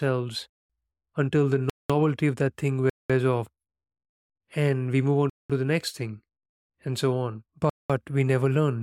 ourselves until the novelty of that thing wears off and we move on to the next thing, and so on. But we never learn.